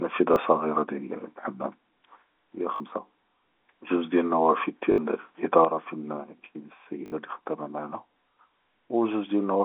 אלנאפדה סג’ירה דיאל אלח’מאם היא חמסה, וזוג דיאל אלאנופאד’ דיאל אלאדארה פין מא כאין אלסידה אלח’דאמה מעאנה, וזוג דיאל אלאנופאד’